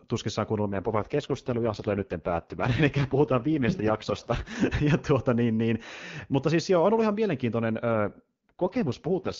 tuskissaan kuunnella meidän povat keskusteluja, se tulee nytten päättymään, eli puhutaan viimeistä jaksosta. ja tuota, niin, niin. Mutta siis joo, on ollut ihan mielenkiintoinen ö, kokemus puhua tässä